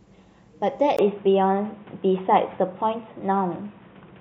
but that is beyond besides the point now